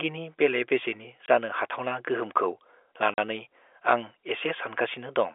बेले-बेजेनि जानो हाथावना गोहोमखौ लानानै आं एसे सानगासिनो दं।